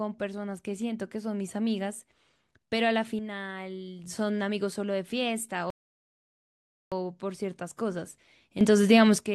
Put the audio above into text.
con personas que siento que son mis amigas, pero a la final son amigos solo de fiesta o por ciertas cosas. Entonces, digamos